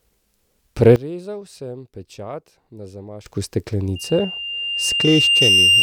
Prerezal sem pečat na zamašku steklenice, s kleščami